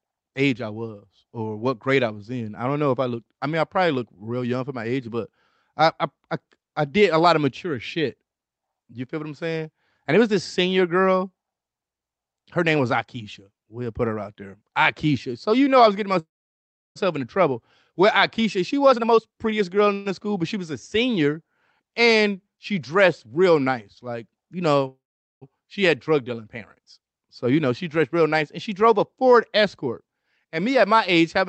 age I was or what grade I was in. I don't know if I looked, I mean, I probably look real young for my age, but I, I, I, I did a lot of mature shit. You feel what I'm saying? And it was this senior girl. Her name was Akisha. We'll put her out there. Akisha. So you know I was getting myself into trouble. Well, Akisha, she wasn't the most prettiest girl in the school, but she was a senior and she dressed real nice. Like, you know, she had drug dealing parents. So, you know, she dressed real nice and she drove a Ford Escort. And me at my age, having